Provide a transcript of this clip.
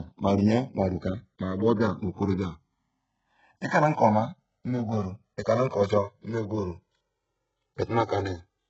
ma riyah ma ruku ma abuerbia ma okoro bia ikatun ko oma eme guru e kalum ko ju eme guru, ma kalu